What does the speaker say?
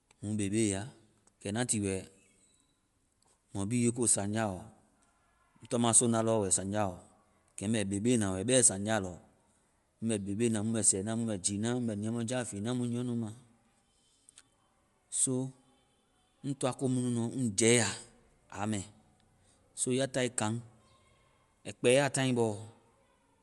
Mu bebe ya. Kɛ na tii wɛ mɔ biiye ko saŋjaɔ. Ŋ tɔ ma soŋja lɔ wɛ saŋjaɔ. Kɛ ŋ bɛ bebena wɛ bɛ saŋjaɔ. Mu bɛ bebe na. Mu bɛ sɛ na, mu bɛ jiina. Mu bɛ ndiamɔja fiina mu nyɔnu ma. so ŋ toa komu nunu ɔ ŋ jɛya, a mɛ. so yatae kaŋ, ai kpɛya táai bɔɔ,